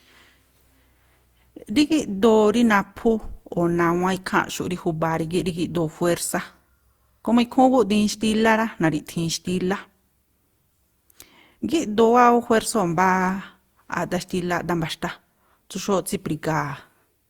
Rí gíꞌdoo rí naphú, o̱ nawán ikháa̱nꞌxu̱ꞌ rí júba̱a rígíꞌ, rí gíꞌdoo juérsá. Komo ikhúún gúꞌdiin xtílá rá, na̱ri̱ꞌthii̱n xtílá, gíꞌdoo wáa ú juérsóo̱ mbáá aꞌdá xtílá, aꞌdá mba̱xtá tsú xóó tsípri̱ga̱a̱